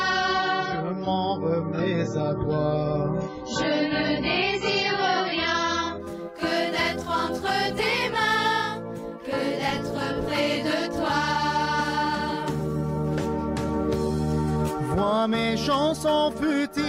remets à toi. Je ne désire rien que d'être entre tes mains, que d'être près de toi. Vois mes chansons futiles.